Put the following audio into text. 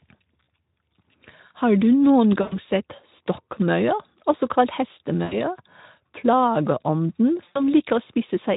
Har du noen sett stokkmaur, også kalt hestemaur, plageånden liker å spise seg